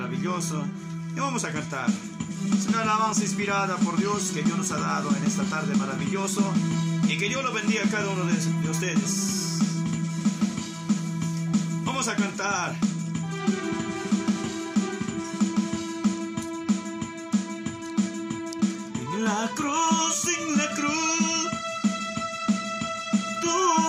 maravilloso y vamos a cantar. Es una alabanza inspirada por Dios que Dios nos ha dado en esta tarde maravilloso y que yo lo bendiga a cada uno de, de ustedes. Vamos a cantar. En la cruz, en la cruz, tú